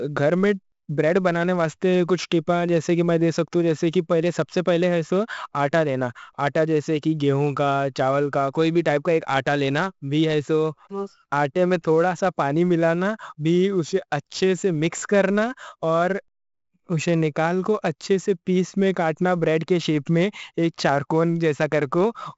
گھر میں بریڈ بنانے واسطے کچھ ٹِپا جیسے کہ میں دے سکتا ہوں۔ سب سے پہلے آٹا لینا، آٹا جیسے کہ گہوں کا، چاول کا، کوئی بھی ٹائپ کا آٹا لینا۔ آٹے میں تھوڑا سا پانی ملانا، اسے اچھے سے مکس کرنا۔ اور اسے نکال کو پیس میں کٹنا، بریڈ کے شیپ میں، ایک چارکون جیسا کر کو۔